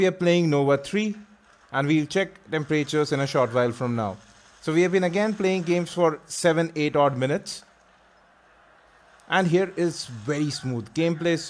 we are playing Nova 3 and we'll check temperatures in a short while from now. So we have been again playing games for 7-8 odd minutes. And here is very smooth, gameplay is